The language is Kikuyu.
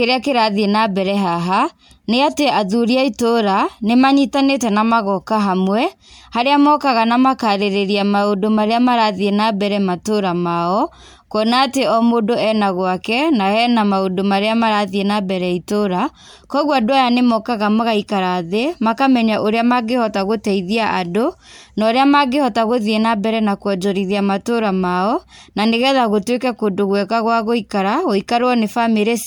kĩrĩa kĩrathiĩ nambere haha, nĩatĩ athuri a itũra, nĩmanyitanĩte na magoka hamwe, harĩa mokaga na makarĩrĩria maũndũ marĩa marathiĩ nambere matũra mao, kuona atĩ o mũndũ ena gwake, na ena maũndũ marĩa marathiĩ nambere itũra, koguo andũ aya nĩmokaga magaikara thĩ, makamenya ũrĩa mangĩhota gũteithia andũ, na ũrĩa mangĩhota gũthiĩ nambere na kuonjorithia matũra mao, na nĩgetha gũtuĩke kũndũ kwega kwa gũikara, gũikarwo nĩ bamĩrĩ